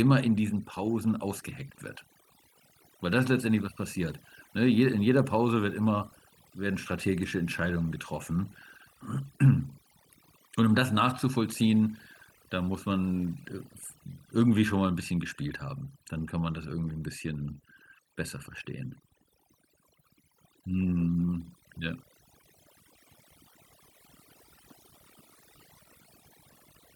immer in diesen Pausen ausgeheckt wird. Weil das ist letztendlich was passiert. Ne? je- In jeder Pause wird immer, werden strategische Entscheidungen getroffen. Und um das nachzuvollziehen, da muss man äh, irgendwie schon mal ein bisschen gespielt haben. Dann kann man das irgendwie ein bisschen besser verstehen. Hm, ja,